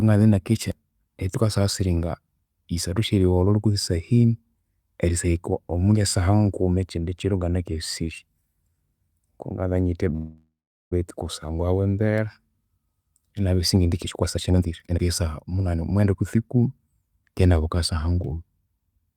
nganza inakesya eritsuka saha esiringa isathu esyerigholhogholho, kwitsi saha ini, erisahika omunja saha nguma ekyindi kyiro inganakesirye. Kunganza nyithya betu kusangwa ahabwe embera inabya isingendikesya okwasaha esyanganzire, inakesha asaha munani, mwenda kwitsi ikumi keghe inabuka saha nguma.